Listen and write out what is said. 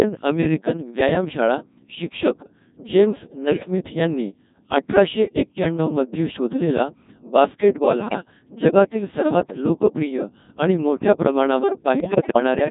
American व्यायामशाळा शिक्षक James Naismith यांनी अठराशे एक्क्याण्णऊ मध्ये शोधलेला, बास्केटबॉल हा जगातील सर्वात लोकप्रिय आणि मोठ्या प्रमाणावर पाहिल्या जाणाऱ्या